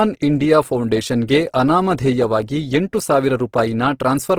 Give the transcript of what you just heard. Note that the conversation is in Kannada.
ಇಂಡಿಯಾ ಫೌ಼ಂಡೇಷನ್ಗೆ ಅನಾಮಧೇಯವಾಗಿ ಎಂಟು ಸಾವಿರ ರೂಪಾಯಿನ ಟ್ರಾನ್ಸ್ಫ಼ರ್